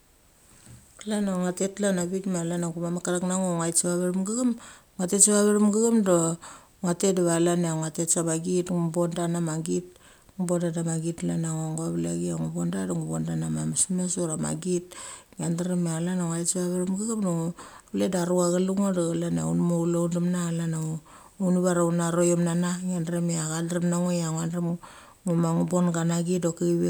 Klan a ngua tet klan avik ma chalan ia gumamuk ka thuk na ngo ngua thet su ava vatham gachum, ngua tet sava vatham gaum da ngua tet diva calania ngua thet diva clania ngua thet sa ma git, ngu bon da na ma git ngu bond da na ma git. Ngu bon da na ma git clan a nugu valek a chi ia ngu bon da na ngu bond da na ma mesmes ura ma git ngi a drum ia nguait savathum gachum do chule da aruch cha lungo da calan ia umo chule un dum na, calania uni var na una roi om na na ngia drum ia cha drum na ngo ia ngua drum ngu ma ngu bonga na git doki chi vi